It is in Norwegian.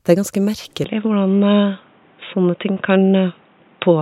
Det er ganske merkelig hvordan sånne ting kan